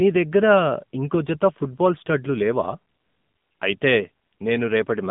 నీ దగ్గర ఇంకో జత ఫుట్బాల్ స్టడ్లు లేవా? అయితే నేను రేపటి